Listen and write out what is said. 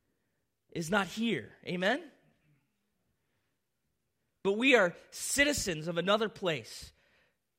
is not here. Amen? But we are citizens of another place